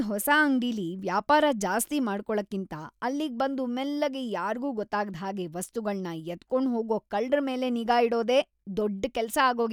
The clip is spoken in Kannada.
ಹೊಸ ಅಂಗ್ಡಿಲಿ ವ್ಯಾಪಾರ ಜಾಸ್ತಿ ಮಾಡ್ಕೊಳಕ್ಕಿಂತ ಅಲ್ಲಿಗ್ ಬಂದು ಮೆಲ್ಲಗೆ ಯಾರ್ಗೂ ಗೊತ್ತಾಗ್ದ್‌ ಹಾಗೆ ವಸ್ತುಗಳ್ನ ಎತ್ಕೊಂಡ್‌ಹೋಗೋ ಕಳ್ರ ಮೇಲೆ ನಿಗಾ ಇಡೋದೇ ದೊಡ್‌ ಕೆಲ್ಸ ಆಗೋಗಿದೆ